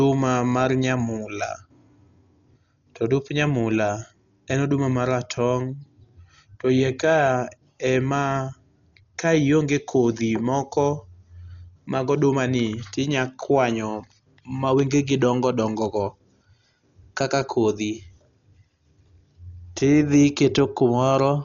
oduma mar nyamula to odumb nyamula en oduma ma ratong to e iye kae ka ionge kodhi moko mag oduma ni tinya kwanyo ma wengegi dongo dongo go kaka kodhi tidhi iketo kumoro